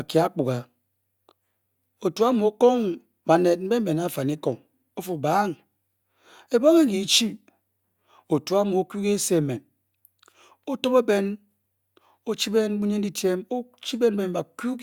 a-kye a akpuga. Otu amu o-koo ng banet mbe mbe ke afanikong o-Fu ba ng ebong nkyi nkyi kyi-chi ote amu o-ku a ke kyise emen o-to be ben o-chi ben bwnyin dyityem o-chi ben ba-kyu